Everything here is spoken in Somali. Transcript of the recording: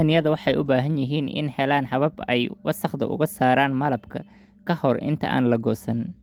Cuncunyadu waxay u baahan yihiin inay helaan habab ay wasakhda uga saaraan malabka ka hor inta aan la goosan.